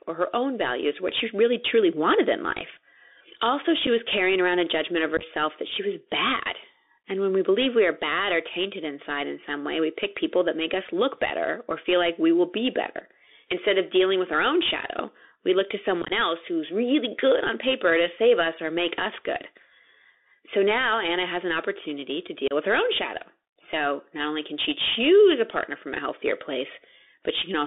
or her own values, what she really truly wanted in life. Also, she was carrying around a judgment of herself that she was bad. And when we believe we are bad or tainted inside in some way, we pick people that make us look better or feel like we will be better. Instead of dealing with our own shadow, we look to someone else who's really good on paper to save us or make us good. So now Anna has an opportunity to deal with her own shadow. So not only can she choose a partner from a healthier place, but she can